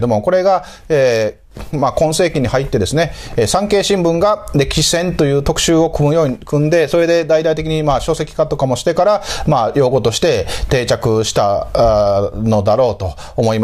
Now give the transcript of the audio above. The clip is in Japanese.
ども、これが、えー that まあ、今世紀に入ってですね、産経新聞が歴史戦という特集を組むように組んで、それで大々的にまあ書籍化とかもしてから、まあ、用語として定着したのだろうと思い